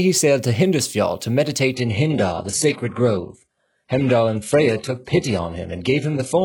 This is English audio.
he sailed to Hindarsfjall to meditate in Hindar, the sacred grove. Hemdall and Freya took pity on him and gave him the